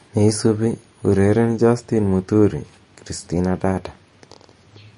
neisubi ureren justin muturi kristina dada